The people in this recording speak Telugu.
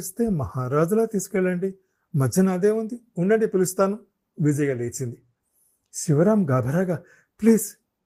మహారాజులా తీసుకెళ్ళండి మధ్య నాదే ఉంది ఉండండి పిలుస్తాను విజయ లేచింది శివరాం గాభరాగా ప్లీజ్